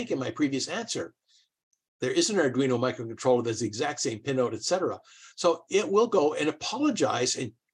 in my previous answer. There is an Arduino microcontroller that's the exact same pinout, etc. So it will go and apologize and,